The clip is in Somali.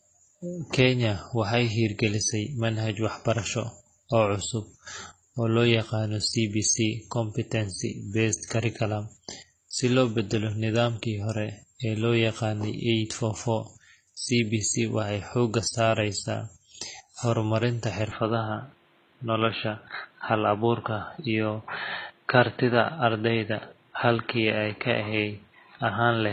Kenya waxay hirgelisay manhaj waxbarasho oo cusub oo loo yaqaan CBC – Competency Based Curriculum, si loo beddelo nidaamkii hore ee loo yaqaanay eight-four-four. CBC waxay xoogga saaraysaa horumarinta xirfadaha nolosha, hal-abuurka, iyo kartida ardayda, halkii ay ka ahaan